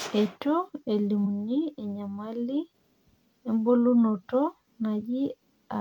eitu elimuni enyamali ebulunoto naje